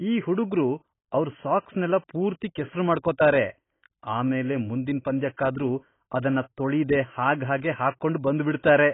ಈ ಹುಡುಗ್ರು ಅವ್ರ್ ಸಾಕ್ಸ್ನೆಲ್ಲ ಪೂರ್ತಿ ಕೆಸ್ರು ಮಾಡ್ಕೊತಾರೆ.. ಆಮೇಲೆ ಮುಂದಿನ್ ಪಂದ್ಯಕ್ಕಾದ್ರೂ ಅವನ್ನ ತೊಳೀದೇ ಹಾಗ್ಹಾಗೇ ಹಾಕೊಂಡ್ ಬಂದ್ಬಿಡ್ತಾರೆ.